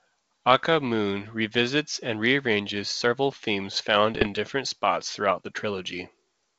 Aka Moon revisits and rearranges several themes found in different spots throughout the trilogy.